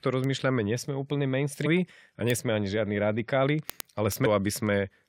rozmýšľame, nie sme úplne mainstreamoví a nie sme ani žiadni radikáli, ale sme aby sme